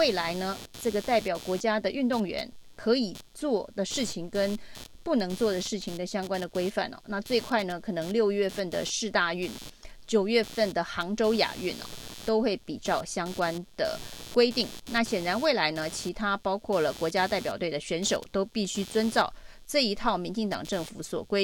未来呢，这个代表国家的运动员可以做的事情跟不能做的事情的相关的规范哦。那最快呢，可能六月份的市大运，九月份的杭州亚运哦。都会比照相关的规定。那显然，未来呢，其他包括了国家代表队的选手，都必须遵照这一套民进党政府所规